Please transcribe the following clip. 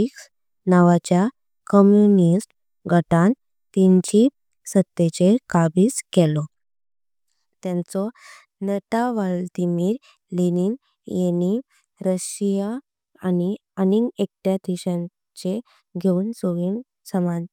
नावाच्या साम्यवादी गटान तेनची सत्तेचेर काबिज केलो त्यांचो। नेता व्लादिमीर लेनिन येंनि रशिया आणि आनींक। एकरा देशांक घेऊन सोवियत